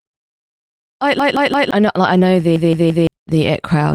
I like I I, I know, like, I know the um the IT Crowd